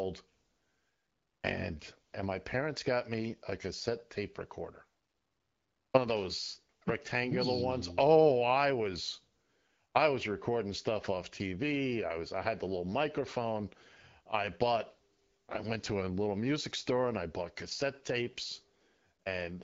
old, and and my parents got me a cassette tape recorder, one of those rectangular Ooh. Hmm. ones. Oh, I was, I was recording stuff off TV. I was, I had the little microphone. I bought, I went to a little music store and I bought cassette tapes and